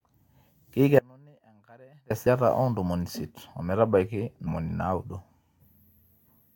keikenuni tesajata oo ntomoni isiet ometbaiki ntomoni naaudo